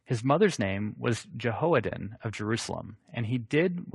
His mother's name was Jehoaddan of Jerusalem, and he did what